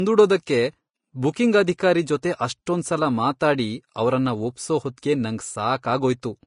ಮುಂದೂಡೋದಕ್ಕೆ booking ಅಧಿಕಾರಿ ಜೊತೆ ಅಷ್ಟೊಂದ್ಸಲ ಮಾತಾಡಿ ಅವ್ರನ್ನ ಒಪ್ಸೋ ಹೊತ್ಗೆ ನಂಗ್ ಸಾಕಾಗೋಯ್ತು..